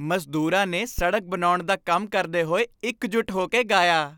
ਮਜ਼ਦੂਰਾਂ ਨੇ ਸੜਕ ਬਣਾਉਣ ਦਾ ਕੰਮ ਕਰਦੇ ਹੋਏ ਇਕਜੁੱਟ ਹੋ ਕੇ ਗਾਇਆ।